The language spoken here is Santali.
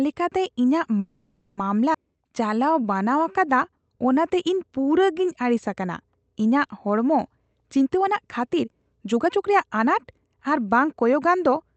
ᱞᱮᱠᱟᱛᱮ ᱤᱧᱟᱜ ᱢᱟᱢᱞᱟᱭ ᱪᱟᱞᱟᱣ ᱵᱟᱱᱟᱣ ᱟᱠᱟᱫᱟ ᱚᱱᱟᱛᱮ ᱤᱧ ᱯᱩᱨᱟᱹ ᱜᱮᱧ ᱟᱹᱲᱤᱥ ᱟᱠᱟᱱᱟ ᱾ ᱤᱧᱟᱜ ᱦᱚᱲᱢᱚ ᱪᱤᱱᱛᱟᱹᱣᱟᱱᱟᱜ ᱠᱷᱟᱹᱛᱤᱨ ᱡᱳᱜᱟᱡᱳᱜ ᱨᱮᱭᱟᱜ ᱟᱱᱟᱴ ᱟᱨ ᱵᱟᱝ ᱠᱚᱭᱚᱜᱟᱹᱧ ᱫᱚ